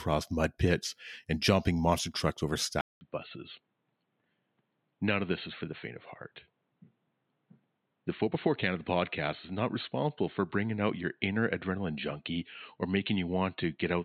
across mud pits, and jumping monster trucks over stacks of buses. None of this is for the faint of heart. The 4x4 Canada podcast is not responsible for bringing out your inner adrenaline junkie or making you want to get out